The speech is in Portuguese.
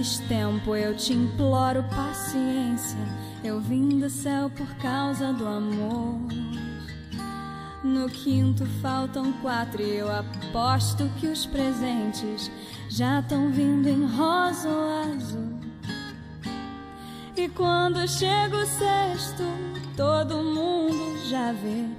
tempo eu te imploro paciência. Eu vim do céu por causa do amor. No quinto faltam quatro e eu aposto que os presentes já estão vindo em rosa ou azul. E quando chega o sexto, todo mundo já vê